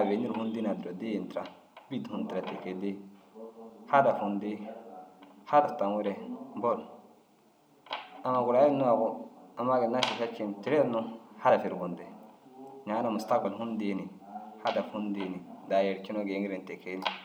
avenir hun dînaa duro dii ini tira but hun tira ti kee dii. Hadaf hun dii hadaf taŋuure bol. Amma gura i unnu agu ammaa ginna šiša ciin teere unnu hadaf ru gonirde. Ñaana mustagbal hun dii ni hadaf hun dii ni daa yercinoo geeyiŋire te kee.